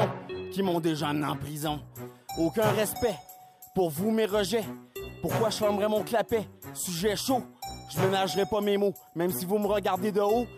qui m'ont déjà amené en prison. Aucun respect pour vous, mes rejets. Pourquoi je fermerai mon clapet? Sujet chaud, je ménagerai pas mes mots. Même si vous me regardez de haut,